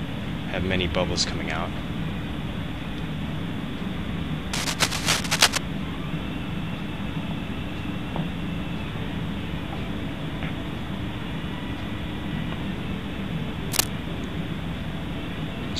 have many bubbles coming out.